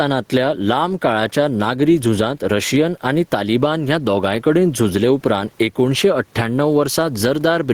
लांब काळाच्या नागरी झुजांत रशियन आनी तालिबान ह्या दोगांय कडेन झुजले उपरांत एकुणसे अठ्ठ्याणव वर्सा झरदाद